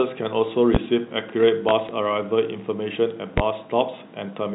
can also receive accurate bus arrival information at bus stops and